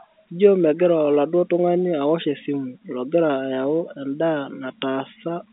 ijio megira oladuo tungani awosh esimu logira ayau endaa nataasa